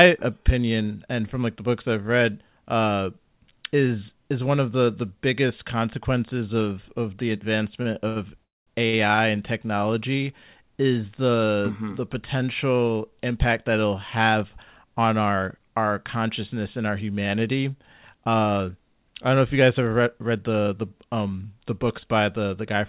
my opinion, and from like the books I've read, uh, is is one of the the biggest consequences of of the advancement of AI and technology is the mm-hmm. the potential impact that it'll have on our our consciousness and our humanity. Uh, I don't know if you guys ever read, read the the um the books by the the guy